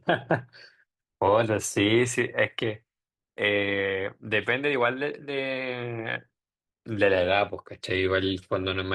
Bueno, sí, sí. Es que eh, depende igual de, de, de la edad, pues, ¿cachai? Igual cuando uno es